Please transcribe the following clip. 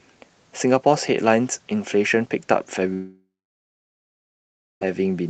Singapore's headlines inflation picked up February having been